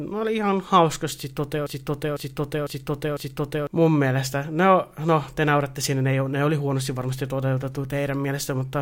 ne oli ihan hauskasti toteutettu mun mielestä, no, no te nauratte siinä, ne, ne oli huonosti varmasti toteutettu teidän mielestä, mutta...